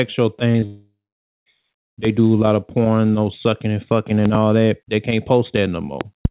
sexual things they do a lot of porn, no sucking and fucking and all that. They can't post that no more.